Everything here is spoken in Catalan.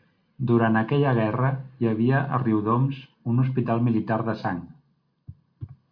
Durant aquella guerra hi havia a Riudoms un hospital militar de sang.